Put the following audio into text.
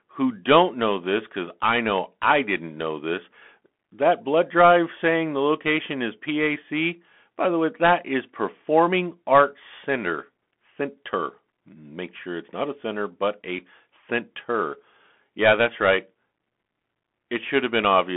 who don't know this, because I know I didn't know this, that blood drive saying the location is PAC, by the way, that is Performing Arts Center. Center. Make sure it's not a center, but a center. Yeah, that's right. It should have been obvious,